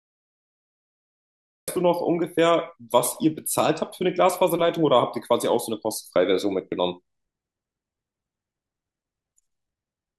weißt du noch ungefähr, was ihr bezahlt habt für eine Glasfaserleitung oder habt ihr quasi auch so eine kostenfreie Version mitgenommen?